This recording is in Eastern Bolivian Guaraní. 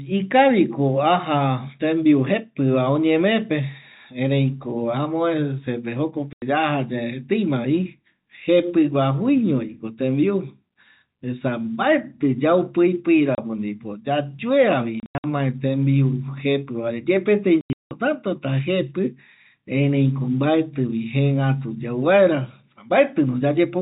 Ikaviko aja tembiu jepƚva oñemeape ereiko amovecepe jokope yaja yaeeteiyae jepƚ guajuiñoviko tembiu esa mbaetƚ yau pƚpƚiramo ndipo yayeavi ñamae tembiu jepƚ vare yepertei ndipo tätata jepƚ ereiko mbaetƚvi jengatu yauvaera esa mbaetƚno yayepokua